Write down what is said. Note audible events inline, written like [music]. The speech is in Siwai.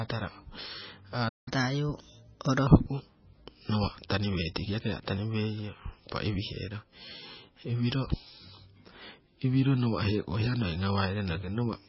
ataro, atayu orohku nawa' taniweiyo iwihe rong iwiro, [noise] iwiro nawa' heko hiya noi ngawai ronoki nawa'